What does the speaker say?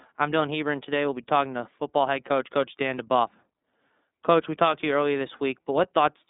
I'm Dylan Heber, and Today we'll be talking to football head coach, Coach Dan Deboeuf. Coach, we talked to you earlier this week, but what thoughts